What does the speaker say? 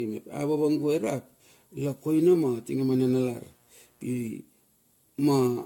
mep a vavangue rap la koina atinge ma nanalar, pima